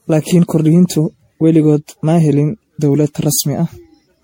Laakin Kurdiyiintu weligood ma helin dawladooda rasmiga ah.